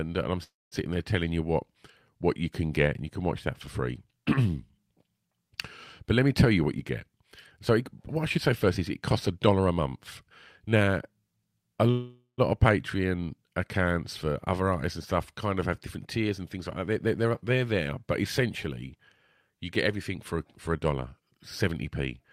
and, and I'm sitting there telling you what what you can get, and you can watch that for free. but let me tell you what you get. So it, what I should say first is it costs a dollar a month. Now a lot of Patreon accounts for other artists and stuff kind of have different tiers and things like that. They're they're they're, they're there, but essentially, you get everything for for a dollar seventy p,